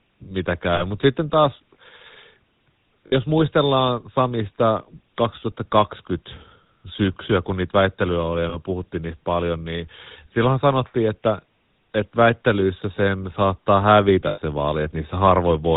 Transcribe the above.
mitä käy. Mutta sitten taas, jos muistellaan Samista 2020 syksyä, kun niitä väittelyjä oli ja me puhuttiin niistä paljon, niin silloinhan sanottiin, että, että väittelyissä sen saattaa hävitä se vaali, että niissä harvoin